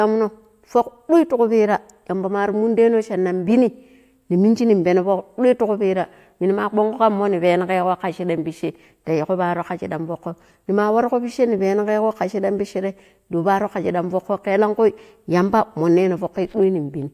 no fuk ɗuai ti kupira yamba mar munda no sha na pini ne mingi shanna panno fuk ɗuai ti kupira munu ma kpwango ka mo ni panigo ka shiɗam ptchee da yigo paro ka shiɗam fukku nima ma wargo pitche ni pengego ka shiɗam pitchee ɗai da yu paro ka shiɗam. fukku keelankui yamba munda no fuki ɗuai ni peni.